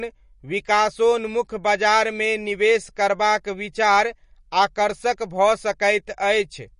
विकासोन्मुख बजारमे निवेश करबाक विचार आकर्षक भऽ सकैत अछि।